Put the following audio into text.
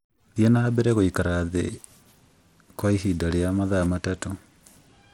Thiĩ na mbere gũikara thĩ kwa ihinda rĩa mathaa matatũ.